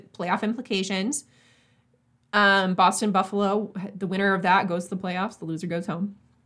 playoff implications. Um, Boston Buffalo, the winner of that goes to the playoffs. The loser goes home.